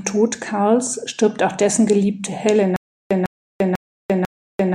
Tod Karls stirbt auch dessen Geliebte Helena